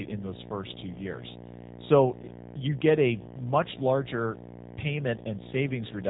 in those first two years. So you get a much larger payment and savings